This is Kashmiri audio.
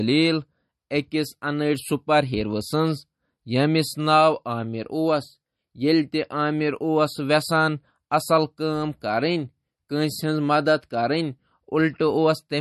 أکِس ناہموار سپر ہیرو سٕنٛدِس مُتعلِق اکھ دٔلیٖل یُس مدد کرنٕچ کوٗشش کران چھُ مگر مسلہٕ پٲدٕ کران چھُ۔ ناو چھُ